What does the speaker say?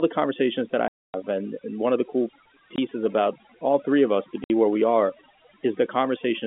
the conversations that I have and and one of the cool pieces about all three of us to be where we are is the conversations